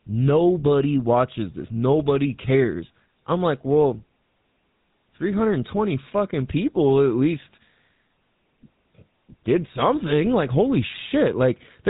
nobody watches this, nobody cares. I'm like, well, 320 fucking people at least did something. Like, holy shit. Like,